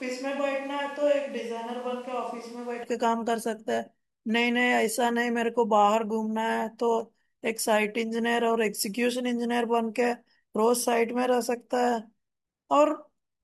office में बैठना है तो एक डिजाइनर बन के ऑफिस में बैठ के काम कर सकते हैं नहीं नहीं ऐसा नहीं मेरे को बाहर घूमना है तो एक साइट इंजीनियर और एग्जीक्यूशन इंजीनियर बन के रोज साइट में रह सकता है और